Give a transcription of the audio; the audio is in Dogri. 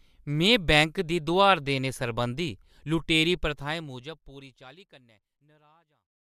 में बैंक दी दुहार देने सरबंधी लुटेरी प्रथाएं मूजब पूरी चाल्ली कन्नै नराज आं।